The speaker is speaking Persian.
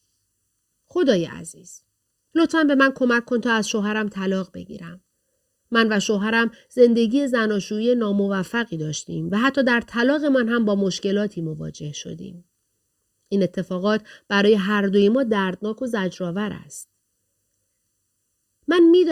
خدای عزیز لطفا به من کمک کن تا از شوهرم طلاق بگیرم من و شوهرم زندگی زناشویی ناموفقی داشتیم و حتی در طلاق من هم با مشکلاتی مواجه شدیم این اتفاقات برای هر دوی ما دردناک و زجرآور است من میدانم